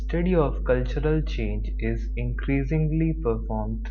study of cultural change is increasingly performed